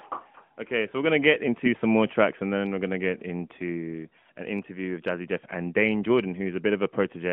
Okay, so we're gonna get into some more tracks, and then we're gonna get into an interview with Jazzy Jeff and Dane Jordan, who's a bit of a protege